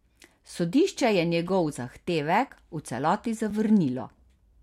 Sodišče je njegov zahtevek v celoti zavrnilo.